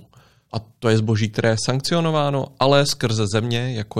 A to je zboží, které je sankcionováno, ale skrze země, jako